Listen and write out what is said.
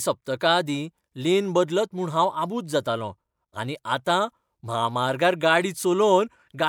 सप्तकां आदीं, लेन बदलत म्हूण हांव आबूज जातालों आनी आतां म्हामार्गार गाडी चलोवन